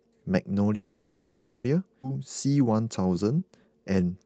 Magnolia you C one thousand and